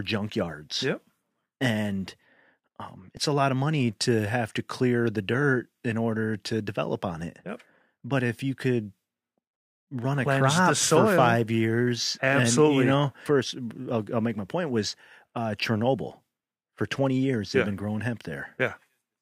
junkyards. Yep, and um, it's a lot of money to have to clear the dirt in order to develop on it. Yep. But if you could run a crop for five years. Absolutely. And, you know, first, will I'll make my point was uh, Chernobyl. For 20 years, they've yeah. been growing hemp there. Yeah.